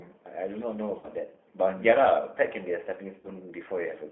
I I do not know about that but ya lah pet can be a stepping stone before you have a